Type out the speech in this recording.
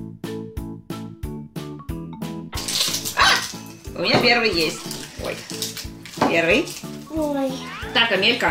А! У меня первый есть. Ой. Первый. Ой. Так, Амелька,